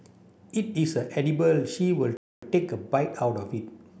it is a edible she will take a bite out of it